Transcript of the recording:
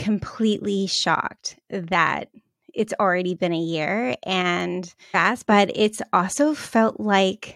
completely shocked that it's already been a year and fast, but it's also felt like